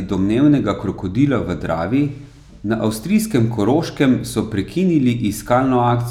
domnevnega krokodila v Dravi na avstrijskem Koroškem so prekinili iskalno